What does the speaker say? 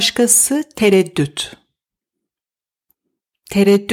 başkası tereddüt. Tereddüt